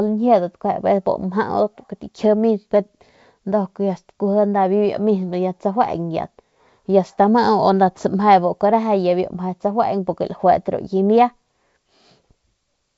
lañjiedat stamjau nibiu mismo ya sajueng y ya stamau y ya y biu samje meje ya sajueng porque ya daguet ru ki mia